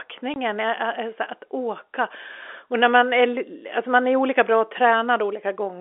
åkningen, eh, eh, eh, att åka. Och när man är, alltså man är olika bra tränad olika gånger